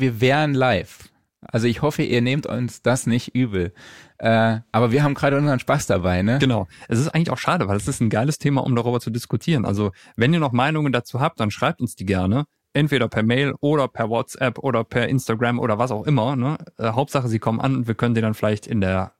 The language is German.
wir wären live. Also ich hoffe, ihr nehmt uns das nicht übel. Äh, aber wir haben gerade unseren Spaß dabei, ne? Genau. Es ist eigentlich auch schade, weil es ist ein geiles Thema, um darüber zu diskutieren. Also wenn ihr noch Meinungen dazu habt, dann schreibt uns die gerne. Entweder per Mail oder per WhatsApp oder per Instagram oder was auch immer. Ne? Äh, Hauptsache, sie kommen an und wir können die dann vielleicht in der